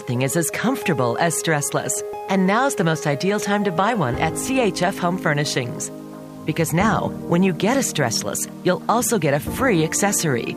is as comfortable as Stressless. And now's the most ideal time to buy one at CHF Home Furnishings. Because now, when you get a Stressless, you'll also get a free accessory.